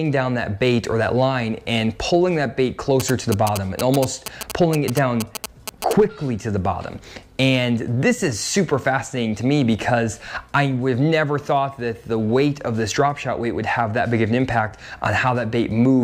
down that bait or that line and pulling that bait closer to the bottom and almost pulling it down quickly to the bottom. And this is super fascinating to me because I would have never thought that the weight of this drop shot weight would have that big of an impact on how that bait moves